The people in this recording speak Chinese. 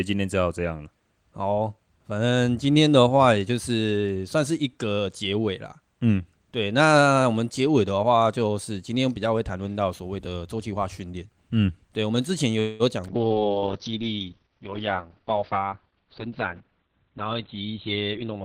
以今天只好这样了。好，反正今天的话，也就是算是一个结尾啦。嗯，对，那我们结尾的话，就是今天比较会谈论到所谓的周期化训练。嗯，对，我们之前有讲过肌力、有氧、爆发、伸展，然后以及一些运动的